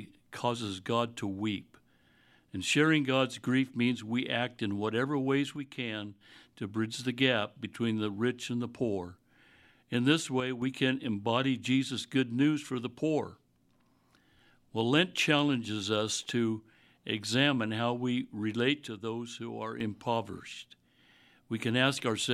causes God to weep, and sharing God's grief means we act in whatever ways we can to bridge the gap between the rich and the poor. In this way, we can embody Jesus' good news for the poor. Well, Lent challenges us to examine how we relate to those who are impoverished. We can ask